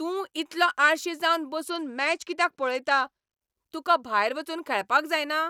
तूं इतलो आळशी जावन बसून मॅच कित्याक पळयता? तुका भायर वचून खेळपाक जायना?